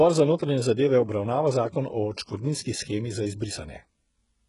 Odbor za notranje zadeve obravnava zakon o odškodninski shemi za izbrisane.